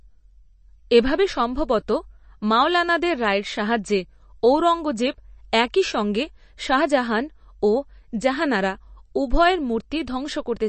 এভাবে সম্ভবত মওলানাদের রায়ের সাহায্যে ঔরঙ্গজেব একই সঙ্গে শাহজাহান ও জাহানারা উভয়ের মূর্তি ধ্বংস করতে